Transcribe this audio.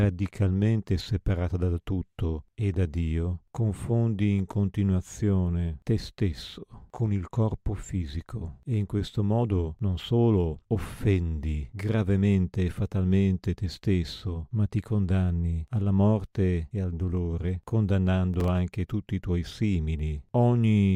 radicalmente separata da tutto, ed a Dio confondi in continuazione te stesso con il corpo fisico e in questo modo non solo offendi gravemente e fatalmente te stesso, ma ti condanni alla morte e al dolore, condannando anche tutti i tuoi simili, ogni